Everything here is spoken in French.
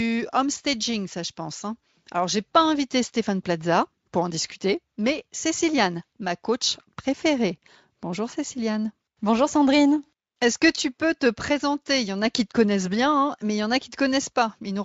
du homestaging, ça je pense. Hein. Alors j'ai pas invité Stéphane Plaza pour en discuter, mais Céciliane, ma coach préférée. Bonjour Céciliane. Bonjour Sandrine. Est-ce que tu peux te présenter Il y en a qui te connaissent bien, hein, mais il y en a qui ne te connaissent pas. Ils nous